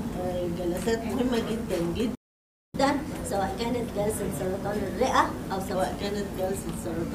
آه، جلسات مهمة جدا جدا سواء كانت جلسة سرطان الرئة أو سواء كانت جلسة سرطان